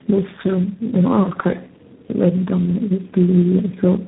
that's true that one was quite random like very steady like so